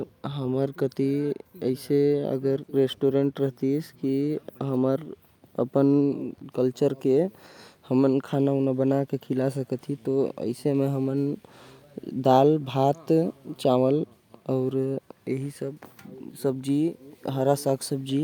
मोर कति मोर खुद के एक ठो रेस्टोरेंट होतिस तो में दाल भात। साग सब्जी रोटी